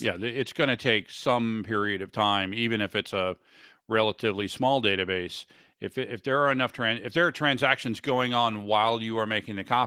Yeah, it's going to take some period of time even if it's a relatively small database if if there are enough trans if there are transactions going on while you are making the